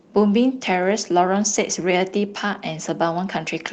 Moonbeam Terrace Lorong Six Realty Park and Sembawang Country Club